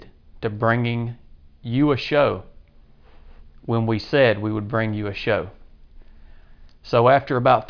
to bringing you a show when we said we would bring you a show. So, after about